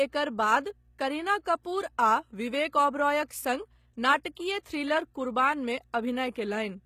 एकर बाद करीना कपूर आ विवेक ओबेरॉयक सङ्ग, नाटकीय थ्रिलर कुरबानमे अभिनय कयलनि।